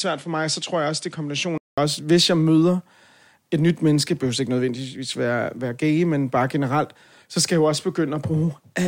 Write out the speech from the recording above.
svært for mig, så tror jeg også, det er kombination af også, hvis jeg møder et nyt menneske, behøver ikke nødvendigvis være, være gay, men bare generelt, så skal jeg jo også begynde at bruge al